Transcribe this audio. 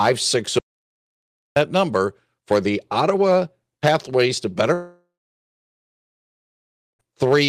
5601. that number for the Ottawa Pathways to Better